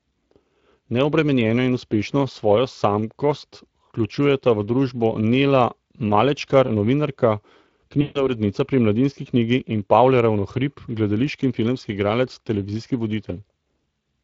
Neobremenjeno in uspešno svojo samskost vključujeta v družbo Nela Malečkar, novinarka, urednica pri Mladinski knjigi, in Pavle Ravnohrib, gledališki in filmski igralec, televizijski voditelj.